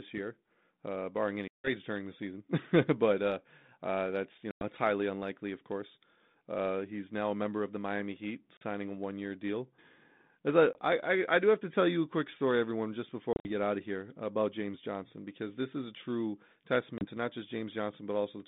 this year uh, barring any trades during the season. but uh, uh, that's you that's highly unlikely, of course. Uh, he's now a member of the Miami Heat, signing a one-year deal. As I, I, I do have to tell you a quick story, everyone, just before we get out of here about James Johnson, because this is a true testament to not just James Johnson, but also the